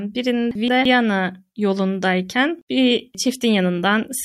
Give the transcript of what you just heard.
birinde Viyana yolundayken bir çiftin yanından